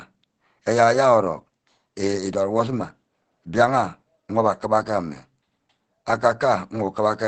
eyerk eyerk orock idot woh sima. bìagha nga egbe akiba ke ameh. akaka your ngu kuba ke